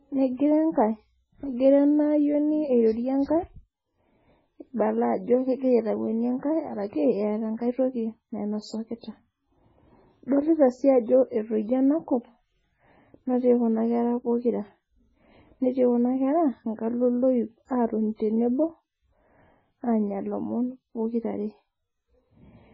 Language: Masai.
negira ena ayioni airorie enkae idol ajo engira aitakweni enkae ashu eeta aitoki nainosakita .Dolita sii ajo etayio enakop natii Kuna kera pokira, netii Kuna kera enkalo oloip atoni tenebo aanya lomon pokiraare.